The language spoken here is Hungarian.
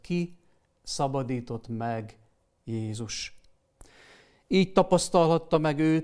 ki, szabadított meg Jézus. Így tapasztalhatta meg őt